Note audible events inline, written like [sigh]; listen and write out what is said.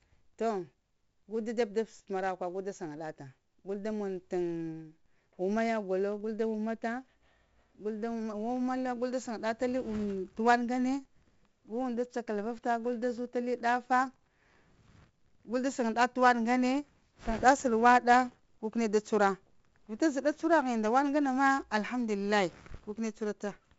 to gu da dzeb da ps t’ marakwa da saŋa dafa gul da mon təŋ wuma ya golo, gul da wuma ta gul da wun wawuma lo gul da saŋa ɗa ta [noise] li ŋ t’ waɗ ŋgane gu und da cakalavavəta gul da zu ta li dafa, gul da saŋa ɗa t’ waɗ ŋgane, [noise] saŋa ɗa sal waɗa, gu kəni da cuhara, vita zəɗa cuhura ghini nda waɗ ŋgana ma alhamdulillahi [noise] gu kəni cuhurata